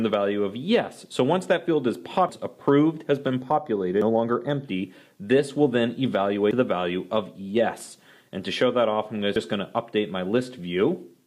the value of yes. So once that field is populated, once approved has been populated, no longer empty, this will then evaluate to the value of yes. And to show that off, I'm just going to update my list view.